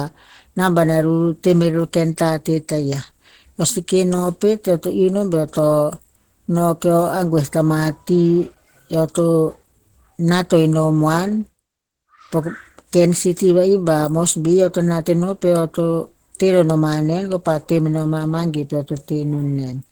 naban aru teh meror ma tateh taia. Eo seke no pet eo to iuh no ba eo to no keo angue ta ma ti eo to nat ino moan. Ken city va'i ba moresby eo to na eno peo to teh roma nen ko pa teh meno ama mange peo to teh no nen.